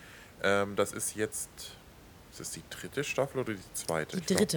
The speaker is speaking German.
Ähm, das ist jetzt, ist es die dritte Staffel oder die zweite? Die dritte.